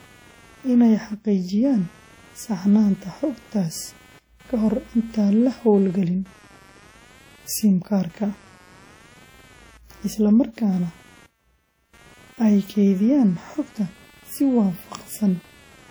inay xaqiijiyaan saxnaanta xogtaas ka hor intaan la hawlgelin SIM-ka, isla markaana ay kaydiyaan xogta si waafaqsan